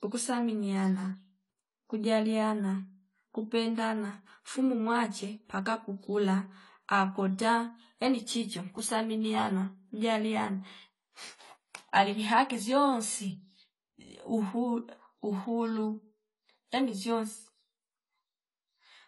ukusaminiana kujaliana, kupendana fumu mwache paka kukula akoota eni chicho kusaminiana, kujaliana ali ni haki zionsi uhu- uhulu yani chionsi